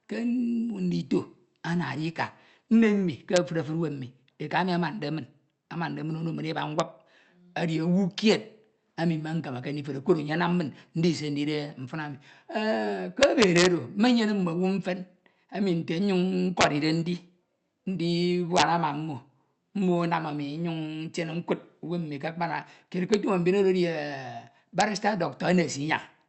ke ndito ana edika. Nne mmi ke efuri efuri uwem mi eka emi amande min onode mi eba nwap edi owu kied. enu me nkemeka ndifo koro enye anam min ndi se ndide mfin anu ke ebede oro menyene mme owu mfen emi. nte nnyin nkoide nde, ndibuana ma mmo mmo anam mi nnyin ntiene nkud uwem mi ke akpana kied ke etu. mme mbin oro edi Barister Dr Ennest